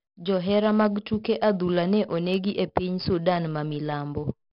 Johera mag tuke adhula ne onegi e piny Sudan ma milambo.